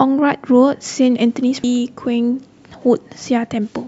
Onraet Road Saint Anthony's Tee Kwee Hood Sia Temple